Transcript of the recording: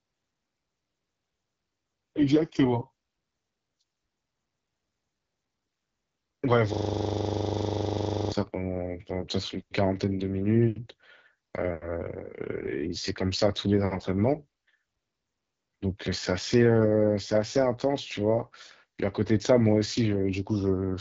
Exactement. Ouais, voilà, ça pendant, pendant peut-être une quarantaine de minutes. Euh, et c'est comme ça tous les entraînements. Donc, euh, c'est assez, euh, c'est assez intense, tu vois. Puis à côté de ça, moi aussi, je- du coup, je,